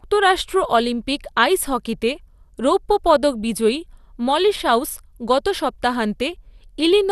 যুক্তরাষ্ট্র Olympic ice হকিতে রৌপ্য পদক বিজয়ী মলি শাউস গত সপ্তাহান্তে ইলিনয়ের